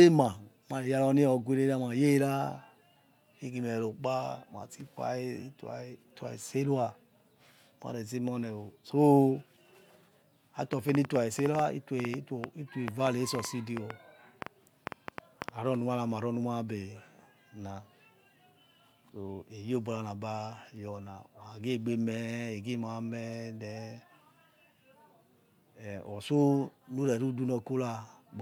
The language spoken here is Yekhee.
ma oni emonayogue rera ikhimero kpa ma situa eh itua serva mare zema onie wo out of inu tua seria itua eva resuside iwo haruna mabe na iyobora naba your na magie benie egimame the otso nure rudu nor kora